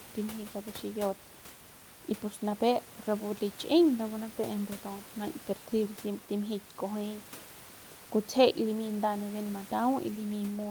timjik rapu xikiaut y pus napet rapu lichiñ rapu nipep em mbataut maiñ per si timjik kujuey kutsejeik limy nda ne bien matau y limy mut